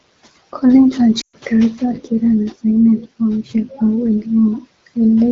Kolenchon chepkerichot kiran asainen fomishek kou elekikakimwaita.